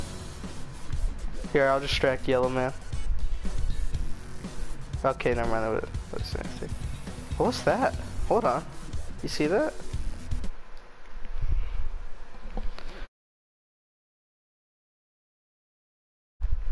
Here, I'll distract Yellow Man. Okay, never mind. That's What was that? Hold on. You see that?